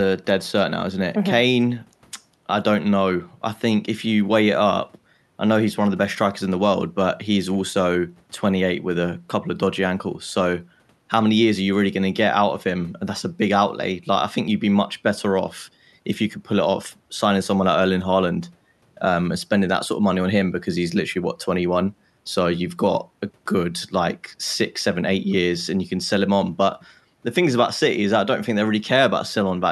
a dead cert now, isn't it? Mm-hmm. Kane, I don't know. I think if you weigh it up, I know he's one of the best strikers in the world, but he's also 28 with a couple of dodgy ankles. So, how many years are you really going to get out of him? And that's a big outlay. Like, I think you'd be much better off if you could pull it off, signing someone like Erling Haaland um, and spending that sort of money on him because he's literally what 21. So you've got a good like six, seven, eight years, and you can sell him on. But the things about City is I don't think they really care about sell on